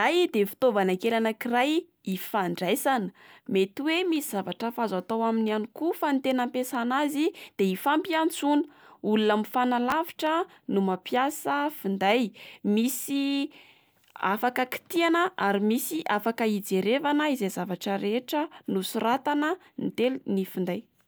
de fitaovana kely anak'iray ifandraisana. Mety oe misy zavatra hasa azo atao aminy ihany koa fa ny tena ampiasana azy de ifampiantsoana, olona mifanalavitra no mampiasa finday misy afaka kitihana ary misy afaka ijerevana izay zavatra rehetra nosoratana ny tel- ny finday.